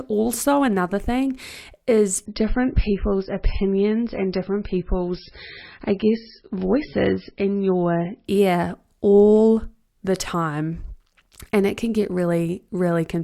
also, another thing is different people's opinions and different people's, I guess, voices in your ear all the time. And it can get really, really